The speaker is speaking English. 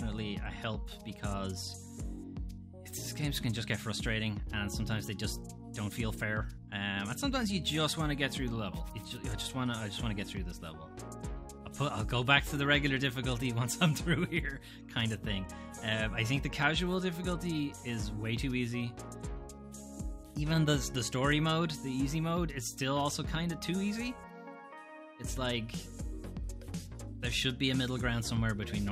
definitely a help because these games can just get frustrating, and sometimes they just don't feel fair. Um, and sometimes you just want to get through the level. I just want to, I just want to get through this level put, I'll go back to the regular difficulty once I'm through here, kind of thing. Uh, I think the casual difficulty is way too easy. Even the the story mode, the easy mode, is still also kind of too easy. It's like there should be a middle ground somewhere between